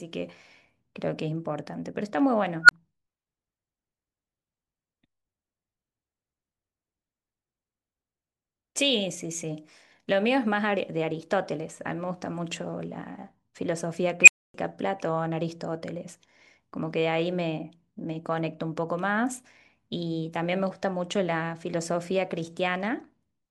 que creo que es importante. Pero está muy bueno. Sí, sí, sí. Lo mío es más ari- de Aristóteles. A mí me gusta mucho la filosofía clásica, Platón, Aristóteles. Como que ahí me, me conecto un poco más. Y también me gusta mucho la filosofía cristiana,